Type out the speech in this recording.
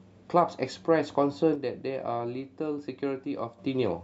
clubs expressed concern that there are little security of tenure